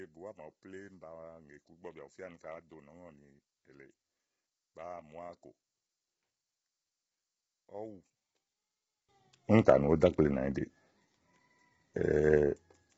bùwá màaɖu plémú ba wa ŋè iku ígbɔ bìà bù fia ni kaɖi áàá do ákple nɔ̀ɔ́ŋɔ̀ni èle bàáa mùáwa kò. ɔ̀wù úní tà nù oɖo ákple nànyiɖeè